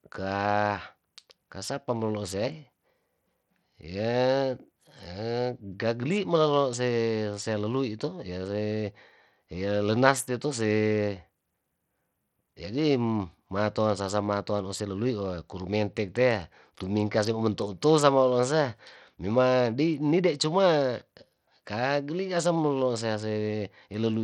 kah kasapa meolo' sea ehh yaa gageli melolo' sesealaluy to ya see yalenas de to see jadi matoan sasa matoan ose luwi ehh kurumentek teah tumingas emoento uto samaorangsea memang nide cuma kageli ka sam malolo sease lelui